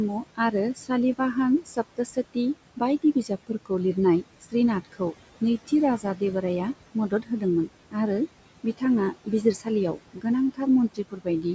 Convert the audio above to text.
आरो सालिवाहन सप्तसती बायदि बिजाबफोरखौ लिरनाय श्रीनाथखौ नैथि राजा देवरायआ मदद होदोंमोन आरो बिथाङा बिजिरसालियाव गोनांथार मन्थ्रिफोरबायदि